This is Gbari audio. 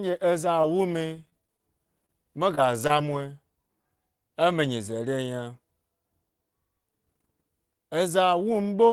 nɗye eza wumi nuga zamu emi nyize ren yna. Eza wumɓe